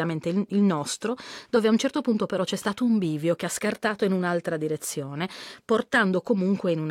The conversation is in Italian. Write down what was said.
il, nostro, dove a un certo punto però c'è stato un bivio che ha scartato in un'altra direzione, portando comunque in